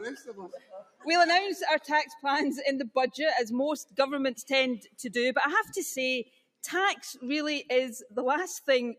We'll announce our tax plans in the budget, as most governments tend to do, but I have to say tax really is the last thing